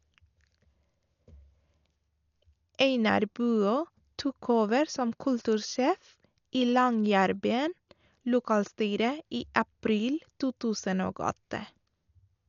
Einar Buø tok over som kultursjef i Longyearbyen lokalstyre i april 2008.